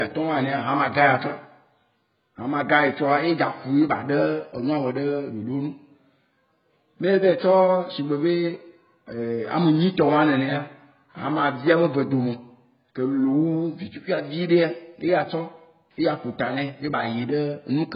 atɔ̃ ma enea, hãma gã ye atsɔ. Hãma gã yi etsɔa, eye dza pui ne ba ɖe enua me ɖe ɖoɖo nu. Ne evayi tsɔ shigbe be ame enyi tɔ ma nenea, hãma via be eve dome, ke lolo wu vitukuia viɖea, ye atsɔ. Ye aƒo ta nɛ. Ye ba yi ɖe nuke